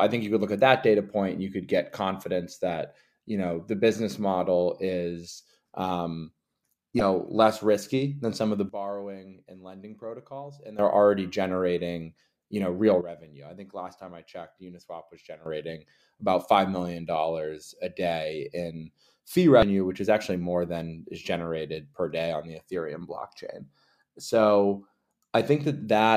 i think you could look at that data point and you could get confidence that you know the business model is um, you know less risky than some of the borrowing and lending protocols and they're already generating you know real revenue i think last time i checked uniswap was generating about $5 million a day in fee revenue which is actually more than is generated per day on the ethereum blockchain so i think that that